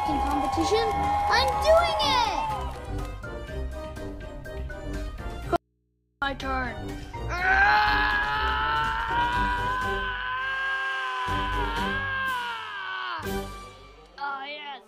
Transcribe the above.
competition. I'm doing it! my turn. Ah! Oh,